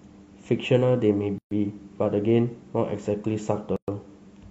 fictional they may be but again not exactly subtle